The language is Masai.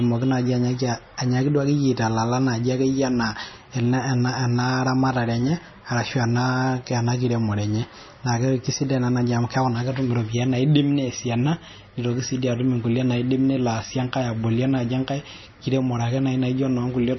netumoki naaji anyaaki aa anyaaki duo ake yie aitalala naaji ake yie ena ena ramatare enye arshu ena kiremore enye, naa kisidai amu keeku naa ketum iropiani naidim neesie ena nitoki sii dii atum nkulie naidim nelo aasie enkae ,abolie naaji enkae kiremore ake naijo enoonkulie,